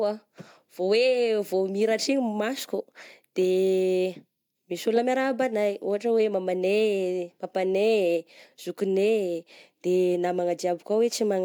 ah, vao hoe vao mihiratra igny ny masoko de misy olona miarahaba anay ohatra hoe mamanay, papanay, zokinay, de namagna jiaby koa hoe tsy